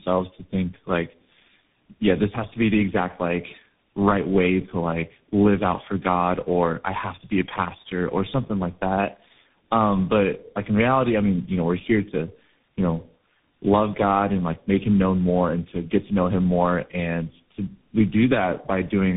themselves to think like, yeah, this has to be the exact like right way to like live out for God or I have to be a pastor or something like that. Um, but like in reality, I mean, you know, we're here to, you know, love God and like make him known more and to get to know him more. And to, we do that by doing